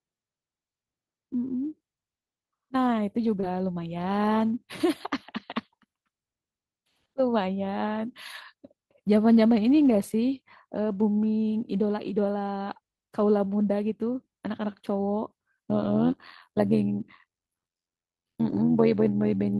mm-mm. Nah, itu juga lumayan, lumayan. Zaman-zaman ini enggak sih eh, booming idola-idola kaula muda gitu, anak-anak cowok. Heeh, lagi mm-mm, boy band boy band